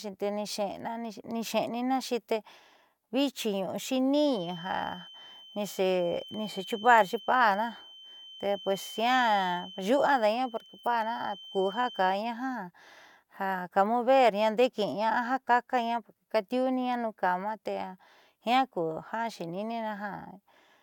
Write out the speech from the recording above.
tenixe'eninaxi te vichi ñu'uxi niiñi ja niixeechuparxi pa'ana tee pues jiaa yu'uadaaña porque pa'ana akuujaakaña ja ja ka moverña ndee ki'iña aja kaakaña porque kaatiuuña nuun cama te jiaa ku ja xeeni'inina ja